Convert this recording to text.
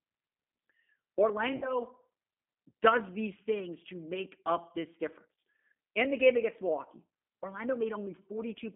Orlando does these things to make up this difference. In the game against Milwaukee, Orlando made only 42.9%